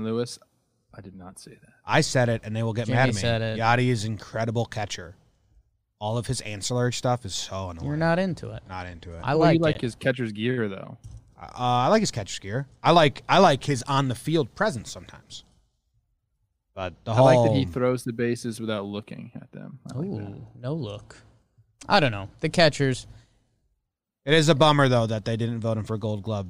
Louis, I did not say that. I said it and they will get Jimmy mad at me. Said it. Yadi is incredible catcher. All of his ancillary stuff is so annoying. You're not into it. Not into it. I like like his catcher's gear though. Uh, I like his catcher's gear. I like I like his on the field presence sometimes. But the whole, I like that he throws the bases without looking at them. like Ooh, no look. I don't know. The catchers. It is a bummer though that they didn't vote him for Gold Glove